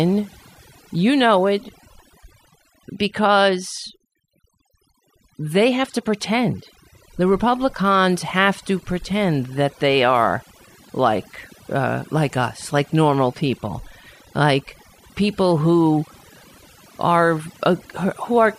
win, you know it because they have to pretend. The Republicans have to pretend that they are like uh, like us, like normal people, like people who are uh, who are